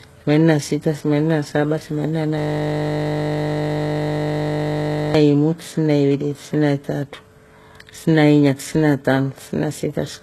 Semanini na sita. semanini na saba. semanini na nane. imu. tisini na ivili. tisini na isatru. tisini na iinya. tisini na tanu. tisini na sita. tisini